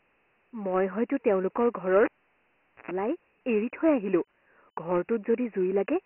মই হয়তো তেওঁলোকৰ ঘৰৰ জ্বলাই এৰি থৈ আহিলোঁ। ঘৰটোত যদি জুই লাগে